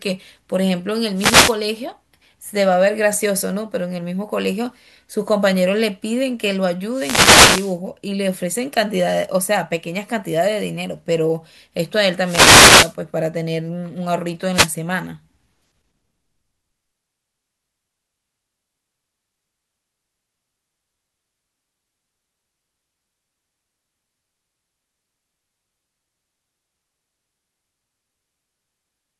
que, por ejemplo, en el mismo colegio, se va a ver gracioso, ¿no? Pero en el mismo colegio, sus compañeros le piden que lo ayuden a hacer dibujo y le ofrecen cantidades, o sea, pequeñas cantidades de dinero, pero esto a él también le ayuda, pues, para tener un un ahorrito en la semana.